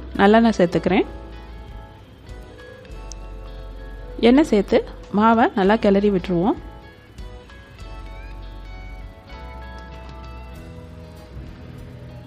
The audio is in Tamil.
நல்லெண்ணெய் சேர்த்துக்கிறேன் எண்ணெய் சேர்த்து மாவை நல்லா கிளறி விட்டுருவோம்